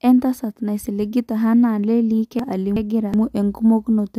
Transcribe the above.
Entasat naisiligitae Hannah Lelii kegiraa alimu emokunoto